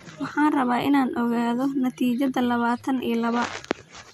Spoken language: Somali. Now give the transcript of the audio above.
Waxaan rabaa inaan ogaado natiijada labaatan iyo laba